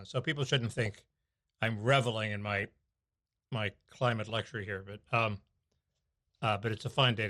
so people shouldn't think I'm reveling in my my climate luxury here. But um, uh, but it's a fine day